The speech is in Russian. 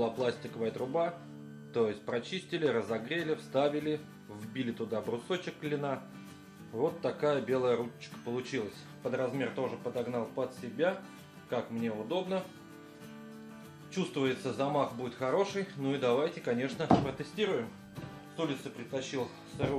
пластиковая труба, то есть прочистили, разогрели, вставили, вбили туда брусочек клина. Вот такая белая ручка получилась. Под размер тоже подогнал под себя, как мне удобно. Чувствуется, замах будет хороший. Ну и давайте, конечно, протестируем. С улицы притащил сырую